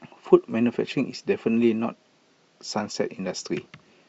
food manufacturing is definitely not sunset industry